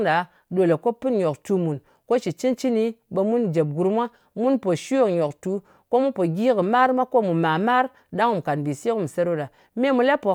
ɗa ɗo lè ko pɨn nyòktu mùn. Ko shɨ cɨncɨni, ɓe mun jèp gurm mwa mu pò shwe kɨ nyòktu. Ko mu pò gyi kɨ mar mwa, ko mù màr-mar ɗang mù ka mbìse ko mù sè ɗo ɗa. Me mù lapò